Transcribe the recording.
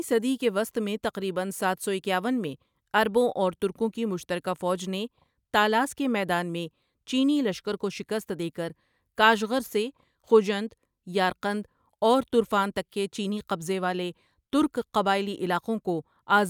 صدی کے وسط میں تقریباً ساتھ سو اکیاون میں عربوں اور ترکوں کی مشترکہ فوج نے تالاس کے میدان میں چینی لشکر کو شکست دے کر کاشغر سے خوجند، یارقند اور تُرفان تک کے چینی قبضے والے ترک قبائلی علاقوں کو